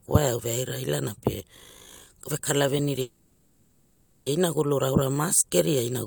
wa eau veaira ilana pe vekala veairia inagulu aura mast geria inagulu